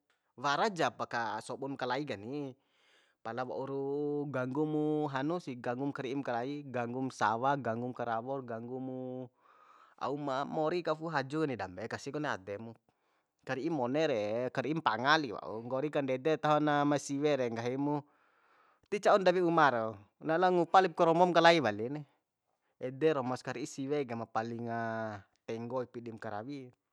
warajapa ka sobun ma kalai kani pala wauru ganggu mu hanu si ganggum kari'im kalai ganggum sawa ganggum karawo ganggumu au ma mori ka fu'u haju ni dambe kasi kone ade mu kari'i mone re kari'i mpanga li wa'u nggori kandede tahona ma siwe re nggahi mu ti ca'un ndawi uma rau na lao ngupa lip karombom kalai wali ni ede romos kari'i siwe ka ma palinga tenggo ipi dim karawi